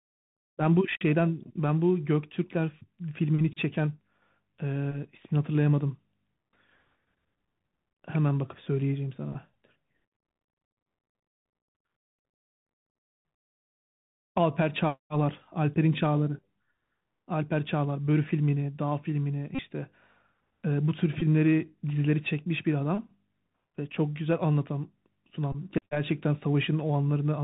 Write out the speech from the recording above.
ben bu şeyden ben bu Göktürkler filmini çeken e, ismini hatırlayamadım. Hemen bakıp söyleyeceğim sana. Alper Çağlar, Alper'in Çağları, Alper Çağlar, Börü filmini, Dağ filmini işte e, bu tür filmleri, dizileri çekmiş bir adam ve çok güzel anlatan, sunan, gerçekten savaşın o anlarını